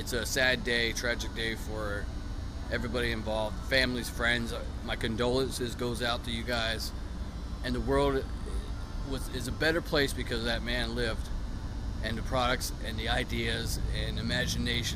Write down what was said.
it's a sad day, tragic day for everybody involved, families, friends. Uh, my condolences goes out to you guys. And the world was, is a better place because that man lived and the products and the ideas and imagination